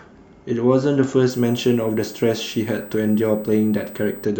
IT wasn't the first mention of the stress she had to endure playing that character